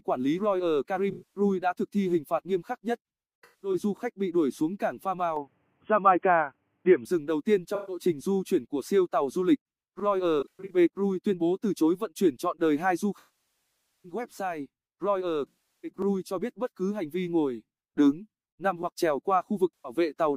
quản lý Royal Caribbean Cruise đã thực thi hình phạt nghiêm khắc nhất. Cặp đôi du khách bị đuổi xuống cảng Famao, Jamaica, điểm dừng đầu tiên trong trình du chuyển của siêu tàu du lịch. Royal Caribbean Cruise tuyên bố từ chối vận chuyển trọn đời hai du khách website, Royal Cruise cho biết bất cứ hành vi ngồi, đứng, nằm hoặc trèo qua khu vực vệ tàu